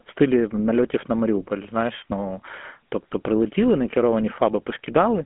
в стилі нальотів на Маріуполь. знаєш, ну, Тобто прилетіли, некеровані фаби поскидали,